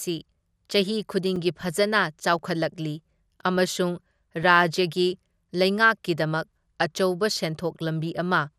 ꯑꯁꯤ ꯆꯍꯤ ꯈꯨꯗꯤꯡꯒꯤ ꯐꯖꯅ ꯆꯥꯎꯈꯠꯂꯛꯂꯤ ꯑꯃꯁꯨꯡ ꯔꯥꯖ꯭ꯌꯒꯤ ꯂꯩꯉꯥꯛꯀꯤꯗꯃꯛ ꯑꯆꯧꯕ ꯁꯦꯟꯊꯣꯛ ꯂꯝꯕꯤ ꯑꯃ